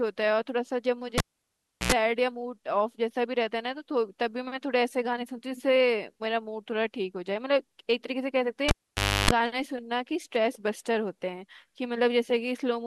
होता है और थोड़ा सा जब मुझे सैड या मूड ऑफ जैसा भी रहता है ना तो थो- तब भी मैं थोड़े ऐसे गाने सुनती हूँ जिससे मेरा मूड थोड़ा ठीक हो जाए मतलब एक तरीके से कह सकते गाने सुनना कि स्ट्रेस बस्टर होते हैं कि मतलब जैसे कि स्लो